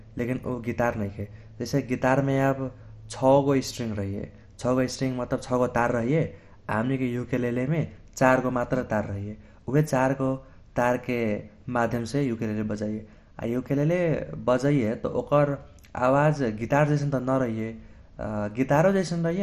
लेकिन ऊ गितार नैखे। जैसे गितारमे अब छगो स्ट्रिंग रहैये, छगो स्ट्रिंग मतलब छगो तार रहैये आ हमनिके उकेलेलेमे चारगो मात्र तार रहैये। उहे चारगो तारके माध्यमसे उकेलेले बजैये, आ उकेलेले बजैये त ओकर आवाज गितार जैसन त नरहैये। आ गितारो जैसन रहैये